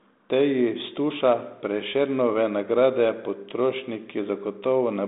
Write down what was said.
Teji Stuša Prešernove nagrade potrošniki zagotovo ne